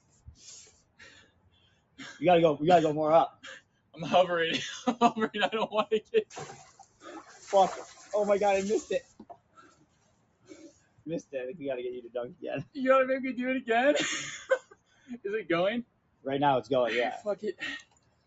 You gotta go. You gotta go more up. I'm hovering. I'm hovering. I don't want to get. Fuck. Oh my god, I missed it. Missed it. I think we gotta get you to dunk again. You gotta make me do it again? Is it going? Right now it's going, yeah. Fuck it.